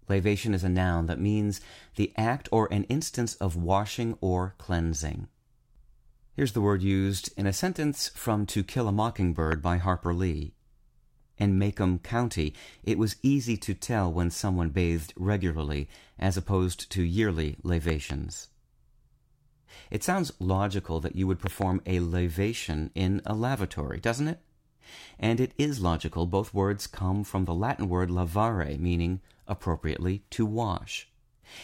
Lavation is a noun that means the act or an instance of washing or cleansing. Here's the word used in a sentence from To Kill a Mockingbird by Harper Lee. In Maycomb County, it was easy to tell when someone bathed regularly as opposed to yearly lavations. It sounds logical that you would perform a lavation in a lavatory, doesn't it? And it is logical. Both words come from the Latin word lavare, meaning, appropriately, to wash.